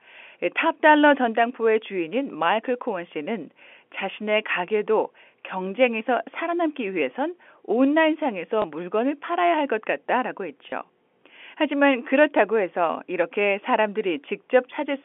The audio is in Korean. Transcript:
예, 탑달러 전당포의 주인인 마이클 코원 씨는 자신의 가게도 경쟁에서 살아남기 위해선 온라인상에서 물건을 팔아야 할 것 같다라고 했죠. 하지만 그렇다고 해서 이렇게 사람들이 직접 찾을 수